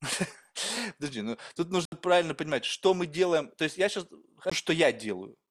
Подожди, ну тут нужно правильно понимать, что мы делаем. То есть я сейчас, что я делаю.